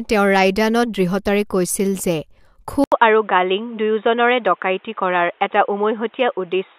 তেওঁৰ ৰায়দানত দৃঢ়তাৰে কৈছিল যে খো আৰু গালিং দুয়োজনৰে ডকাইতি কৰাৰ এটা উমৈহতীয়া উদ্দেশ্য